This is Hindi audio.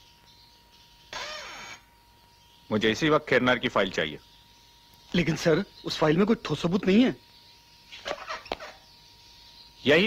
मुझे इसी वक्त खेरनार की फाइल चाहिए लेकिन सर उस फाइल में कोई ठोस सबूत नहीं है यही